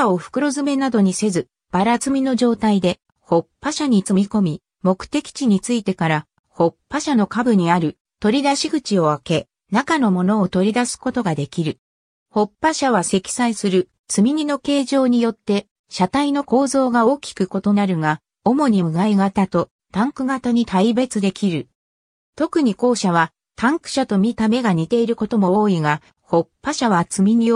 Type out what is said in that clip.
を袋詰めなどにせず、ばら積みの状態で、北波車に積み込み、目的地についてから、北波車の下部にある取り出し口を開け、中のものを取り出すことができる。北波車は積載する積み荷の形状によって、車体の構造が大きく異なるが、主に無害型とタンク型に対別できる。特に後者はタンク車と見た目が似ていることも多いが、ホッパ車は積み荷